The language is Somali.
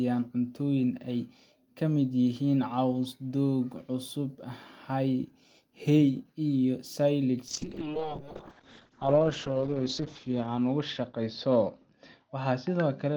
cuntooyin ay ka mid yihiin caws, doog cusub, hay, iyo silage si lo’da calooshoodu si fiican u shaqeyso. Waxaa sidoo kale